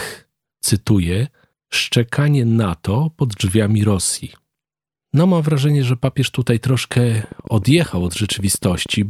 cytuję, szczekanie NATO pod drzwiami Rosji. No mam wrażenie, że papież tutaj troszkę odjechał od rzeczywistości,